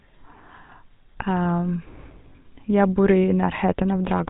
Jeg bor i nærheten av Dragvoll.